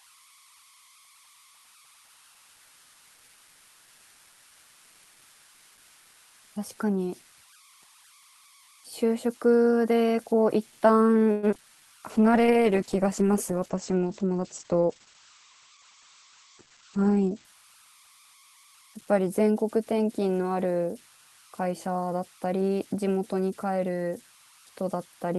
確かに、就職で、こう、一旦離れる気がします。私も友達と。はい。やっぱり全国転勤のある会社だったり、地元に帰る人だった